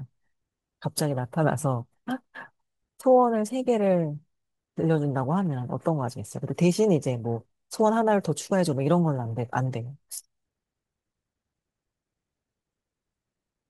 갑자기 나타나서 소원을 세 개를 들려준다고 하면 어떤 거 하시겠어요? 근데 대신 이제 뭐 소원 하나를 더 추가해줘 뭐 이런 건 안 돼, 안 돼요.